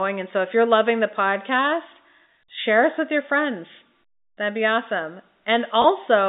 going. And so if you're loving the podcast, share us with your friends. That'd be awesome. And also,